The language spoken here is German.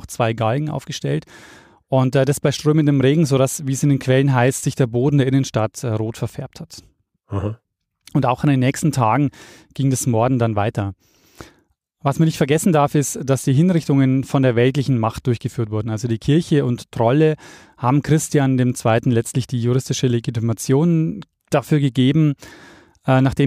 zwei Galgen aufgestellt. Und äh, das bei strömendem Regen, sodass, wie es in den Quellen heißt, sich der Boden der Innenstadt äh, rot verfärbt hat. Aha. Und auch in den nächsten Tagen ging das Morden dann weiter. Was man nicht vergessen darf, ist, dass die Hinrichtungen von der weltlichen Macht durchgeführt wurden. Also die Kirche und Trolle haben Christian II. letztlich die juristische Legitimation dafür gegeben, äh, nachdem